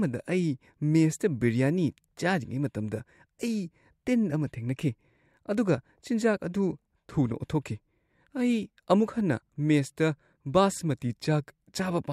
ꯑꯃꯗ ꯑꯩ ꯃꯦꯁꯇ ꯕꯤꯔꯤꯌꯥꯅꯤ ꯆꯥꯔꯤꯉꯩ ꯃꯇꯝꯗ, ꯑꯩ ꯇꯤꯟ ꯑꯃ ꯊꯦꯡꯅꯈꯤ ꯑꯗꯨꯒ ꯆꯤꯟꯖꯥꯛ ꯑꯗꯨ ꯊꯨꯅ ꯑꯣꯊꯣꯛꯈꯤ꯫ ꯑꯩ ꯑꯃꯨꯛ ꯍꯟꯅ ꯃꯦꯁꯇ ꯕꯥꯁꯃꯇꯤ ꯆꯥꯛ ꯆꯥꯕ